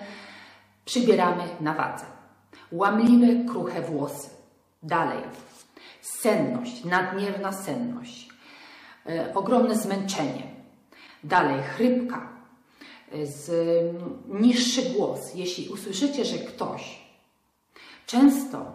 przybieramy na wadze. Łamliwe, kruche włosy. Dalej. Senność, nadmierna senność. E, ogromne zmęczenie. Dalej, chrypka. E, z, mm, niższy głos. Jeśli usłyszycie, że ktoś często